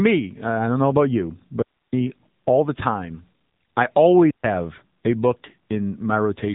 me, I don't know about you, but me, all the time, I always have a book in my rotation